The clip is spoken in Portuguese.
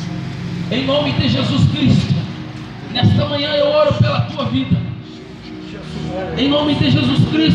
Em nome de Jesus Cristo. Nesta manhã eu oro pela tua vida. Em nome de Jesus Cristo,